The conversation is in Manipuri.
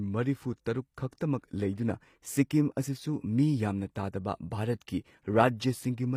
ꯃꯔꯤꯐꯨ ꯇꯔꯨꯛ ꯈꯛꯇꯃꯛ ꯂꯩꯗꯨꯅ ꯁꯤꯛꯀꯤꯝ ꯑꯁꯤꯁꯨ ꯃꯤ ꯌꯥꯝꯅ ꯇꯥꯗꯕ ꯚꯥꯔꯠꯀꯤ ꯔꯥꯖ꯭ꯌꯥꯁꯤꯡꯒꯤ